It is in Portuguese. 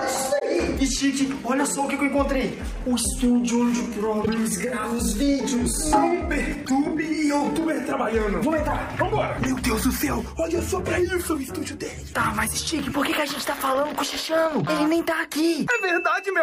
Olha só o que, eu encontrei. O estúdio onde o Problems grava os vídeos. Um e Youtuber trabalhando. Vamos entrar, vambora. Meu Deus do céu, olha só pra isso o estúdio dele. Tá, mas Stick, por que, que a gente tá falando com o Xixano? Ele nem tá aqui. É verdade, meu.